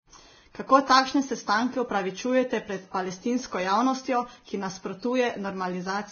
Kako takšne sestanke upravičujete pred palestinsko javnostjo, ki nasprotuje normalizaciji